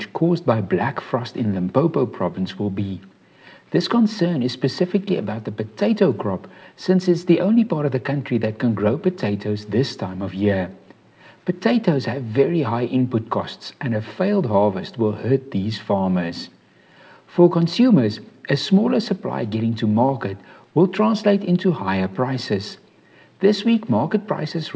caused by black frost in Limpopo province will be. This concern is specifically about the potato crop, since it's the only part of the country that can grow potatoes this time of year. Potatoes have very high input costs, and a failed harvest will hurt these farmers. For consumers, a smaller supply getting to market will translate into higher prices. This week, market prices